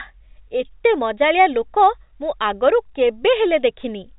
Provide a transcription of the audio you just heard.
ଏତେ ମଜାଳିଆ ଲୋକ ମୁଁ ଆଗରୁ କେବେ ହେଲେ ଦେଖିନି!